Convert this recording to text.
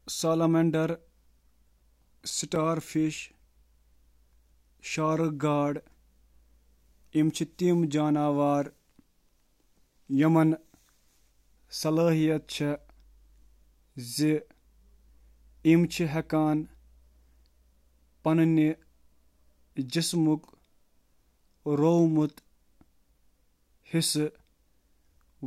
کنہہ جانورن منٛز چِھ وسیع پیمانس پیٹھ تجدیدی صلاحیتہٕ آسان۔ مثالہٕ پٲٹھۍ، مٔدرِ آبُک لۄکُٹ جانور ہائیڈرا ہیٚکہ نیصفس منٛز ژٹنہٕ پتہٕ زٕ پورٕ